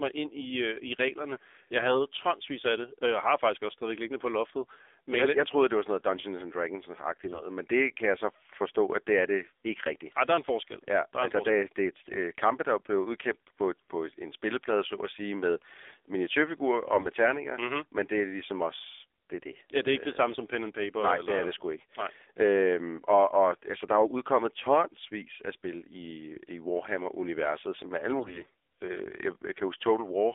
mig ind i, øh, i reglerne. Jeg havde tonsvis af det, og har faktisk også stadigvæk liggende på loftet. Men jeg, jeg troede, det var sådan noget Dungeons and Dragons-agtigt noget, men det kan jeg så forstå, at det er det ikke rigtigt. Ej, ah, der er en forskel. Ja, der er altså, en forskel. Der, det er et, øh, kampe, der blev udkæmpet på, på en spilleplade, så at sige, med miniatyrfigurer og med terninger, mm-hmm. men det er ligesom også det er det. Ja, det er ikke øh, det samme som pen and paper? Nej, eller? det er det sgu ikke. Nej. Øhm, og, og altså, der er jo udkommet tonsvis af spil i, i Warhammer-universet, som er alle mulige øh, jeg, jeg kan huske Total War,